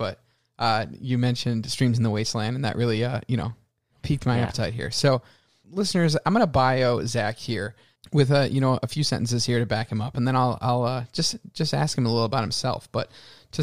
but uh, you mentioned Streams in the Wasteland, and that really uh, you know piqued my yeah. appetite here. So, listeners, I'm going to bio Zach here with a you know a few sentences here to back him up, and then I'll I'll uh, just just ask him a little about himself. But to